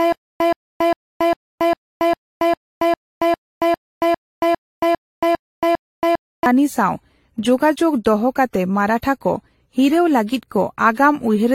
ᱛᱟᱭᱚᱢ ᱫᱩᱨᱨᱟᱱᱤ ᱥᱟᱣ ᱡᱳᱜᱟᱡᱳᱜ ᱫᱚᱦᱚ ᱠᱟᱛᱮ ᱢᱟᱨᱟᱴᱷᱟ ᱠᱚ ᱦᱤᱨᱟᱹᱣ ᱞᱟᱹᱜᱤᱫ ᱠᱚ ᱟᱜᱟᱢ ᱩᱭᱦᱟᱹᱨᱮᱫ